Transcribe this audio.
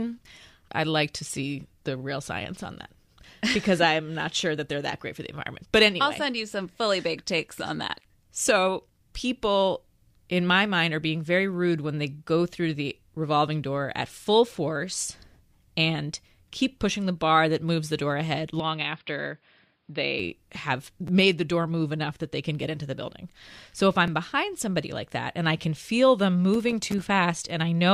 mean, I'd like to see the real science on that because I'm not sure that they're that great for the environment. But anyway, I'll send you some fully baked takes on that. So people, in my mind, are being very rude when they go through the revolving door at full force and keep pushing the bar that moves the door ahead long after they have made the door move enough that they can get into the building. So if I'm behind somebody like that and I can feel them moving too fast and I know